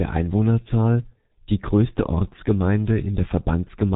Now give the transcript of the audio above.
der Einwohnerzahl die größte Ortsgemeinde in der Verbandsgemeinde